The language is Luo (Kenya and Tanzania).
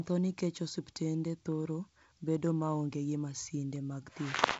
tho niikech osuptenide thoro bedo maonige gi masinide mag thieth.